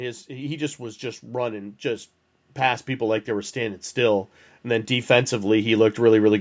his he just was just running just past people like they were standing still. And then defensively, he looked really really